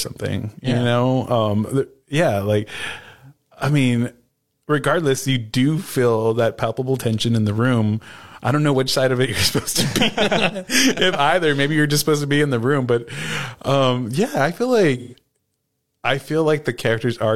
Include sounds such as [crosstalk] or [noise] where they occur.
something. Yeah. You know, um, th- yeah, like, I mean, regardless, you do feel that palpable tension in the room. I don't know which side of it [laughs] you're supposed to be. [laughs] if either, maybe you're just supposed to be in the room. But um, yeah, I feel like I feel like the characters are